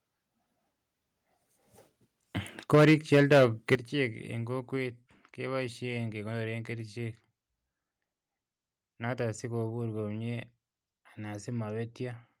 Korik chealdoi kerichek eng kokwet konyalu kekonore kerichek asimapetyo